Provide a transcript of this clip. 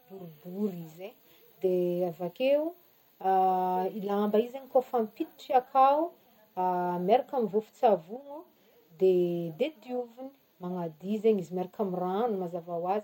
boribory izy ai, de avakeo lamba io zaigny kôfa ampiditry akao miaraka amin'ny vovontsavôgno de- de dioviny, magnadio zegny izy miaraka amin'ny rano mazava hoazy